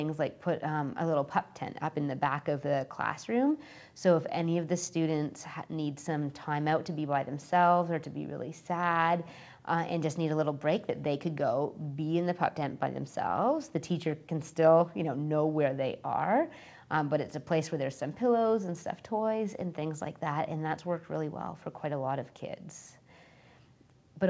things like put um, a little pup tent up in the back of the classroom. So if any of the students need some time out to be by themselves or to be really sad uh, and just need a little break, that they could go be in the pup tent by themselves. The teacher can still, you know, know where they are, um, but it's a place where there's some pillows and stuffed toys and things like that, and that's worked really well for quite a lot of kids but